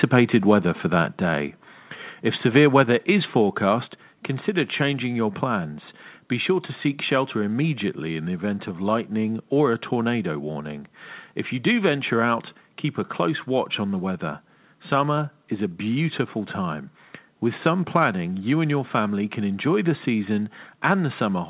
weather for that day. If severe weather is forecast, Consider changing your plans. Be sure to seek shelter immediately in the event of lightning or a tornado warning. If you do venture out, keep a close watch on the weather. Summer is a beautiful time. With some planning, you and your family can enjoy the season and the summer